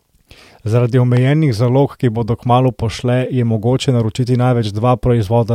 Zaradi omejenih zalog, ki bodo kmalu pošle, je mogoče naročiti največ dva proizvoda